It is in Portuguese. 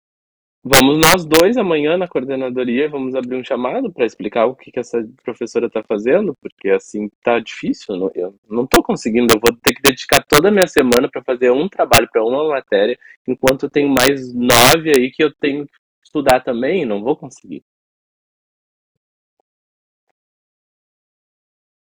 vamos nós dois amanhã na coordenadoria, vamos abrir um chamado para explicar o que que essa professora está fazendo, porque assim tá difícil, não- eu não estou conseguindo, eu vou ter que dedicar toda a minha semana para fazer um trabalho para uma matéria, enquanto eu tenho mais nove aí que eu tenho que estudar também, não vou conseguir.